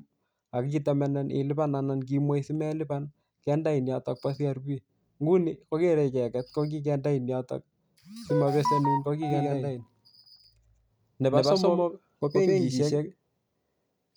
akitemen ilipan anan kiimwei simelipan kindei yoton bo crb nguni kokere icheket kokindein yotok komopesenun ngo kikindein nepo somok bengishek